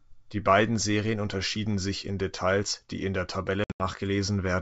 Die beiden Serien unterschieden sich in Details, die in der Tabelle nachgelesen werden